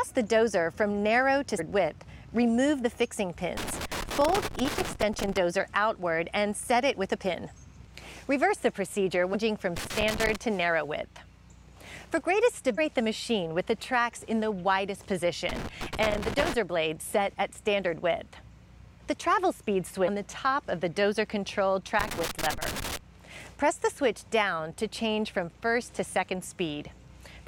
the dozer from narrow to width, remove the fixing pins. Fold each extension dozer outward and set it with a pin. Reverse the procedure when changing from standard to narrow width. For greatest stability, operate the machine with the tracks in the widest position and the dozer blade set at standard width. The travel speed switch on the top of the dozer control track width lever. Press the switch down to change from first to second speed.